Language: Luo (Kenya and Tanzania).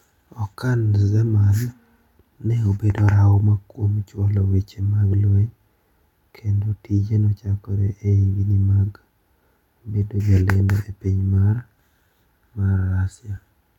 Orkhan Dzhemal ne obedo rahuma kuom chwalo weche mag lweny ,kendo tije nochakore e higni mag bedo jalendo e piny mar mar Rasia.